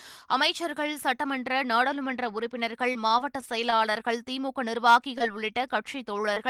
அமைச்சர்கள் சட்டமன்ற நாடாளுமன்ற உறுப்பினர்கள் மாவட்ட செயலாளர்கள் திமுக நிர்வாகிகள் உள்ளிட்ட கட்சித் தோழர்கள்